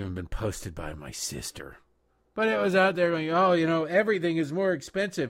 even been posted by my sister. But it was out there going, oh, you know, everything is more expensive.